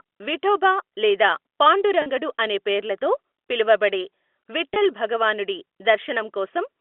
విఠోబా లేదా పాండురంగడు అనే పేర్లతో పిలవబడే విఠ్ఠల్ భగవానుడి దర్శనం కోసం